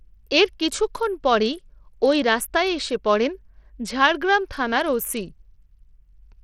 এর কিছুক্ষণ পরেই, ওই রাস্তায় এসে পড়েন, ঝাড়গ্রাম থানার ও সি